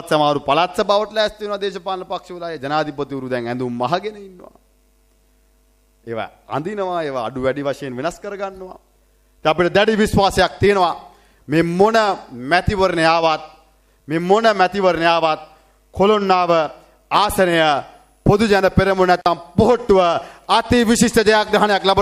සමහරු පළාත් සභාවට ලෑස්ති වෙනවා දේශපාලන පක්ෂවල අය ජනාධිපතිවරු දැන් ඇඳුම් මහගෙන ඉන්නවා. ඒවා අඳිනවා ඒවා අඩු වැඩි වශයෙන් වෙනස් කරගන්නවා. අපිට දැඩි විශ්වාසයක් තියෙනවා මේ මොන මැතිවරණයාවත් මේ මොන මැතිවරණයාවත් කොළොන්නාව ආසනය පොදුජන පෙරමුණ නැත්තම් පොහොට්ටුව අති විශිෂ්ට ජයග්‍රහණයක්